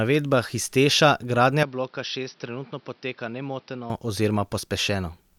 navedbah iz Teša gradnja bloka šest trenutno poteka nemoteno oziroma pospešeno.